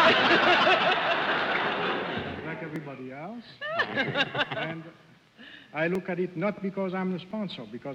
everybody else. and I look at it not because I'm the sponsor, because